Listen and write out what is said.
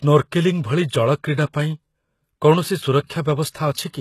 snorkelling ଭଳି ଜଳ କ୍ରୀଡ଼ା ପାଇଁ କୌଣସି ସୁରକ୍ଷା ବ୍ୟବସ୍ଥା ଅଛି